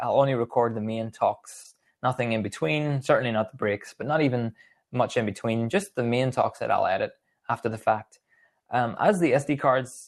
I'll only record the main talks, nothing in between, certainly not the breaks, but not even much in between, just the main talks that I'll edit after the fact. Um, as the SD cards